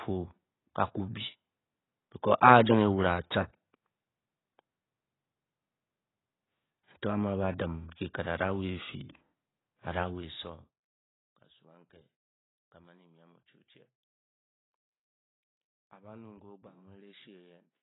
bufuu ga (bu) kwu biǐ bikos, a a-jang ewure a-tcid n tò a-muu ǎ-bà dim kiked, aa-da wa e-fii ̌, aa-da wa esong Ka suu anke, ga-maan E-miam oche-oche, aa-ba nung ge ogbam nwu ereshi eyen